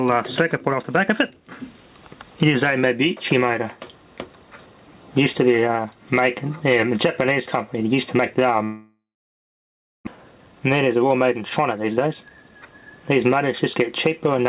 uh, circuit board off the back of it. It is a Mabuchi motor. It used to be uh, making, yeah, a Japanese company. It used to make the uh, And then there's a all made in China these days. These motors just get cheaper and